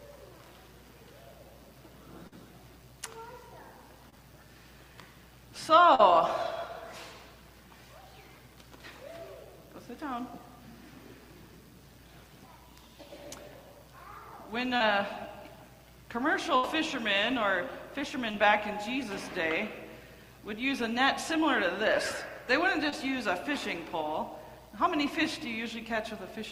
So, go sit down. When uh, commercial fishermen or fishermen back in Jesus' day would use a net similar to this. They wouldn't just use a fishing pole. How many fish do you usually catch with a fishing